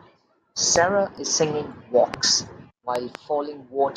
Sarah is singing "Vox" while falling water